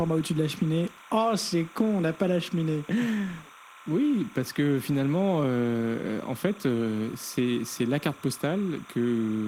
format au-dessus de la cheminée. Oh, c'est con, on n'a pas la cheminée. Oui, parce que finalement, en fait, c'est la carte postale que,